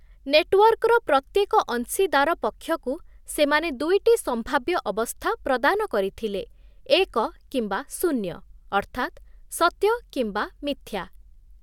ନେଟୱର୍କର ପ୍ରତ୍ୟେକ ଅଂଶୀଦାର ପକ୍ଷକୁ ସେମାନେ ଦୁଇଟି ସମ୍ଭାବ୍ୟ ଅବସ୍ଥା ପ୍ରଦାନ କରିଥିଲେ, ଏକ କିମ୍ବା ଶୂନ୍ୟ (ଅର୍ଥାତ୍, ସତ୍ୟ କିମ୍ବା ମିଥ୍ୟା) ।